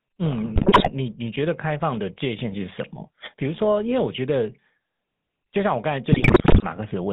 嗯，那你你觉得开放的界限是什么？比如说，因为我觉得，就像我刚才最一开始问马克思的问